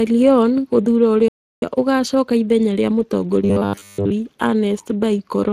Leone gũthuura ũrĩa ũgaacoka ithenya rĩa mũtongoria wa bũrũri, Ernest Bai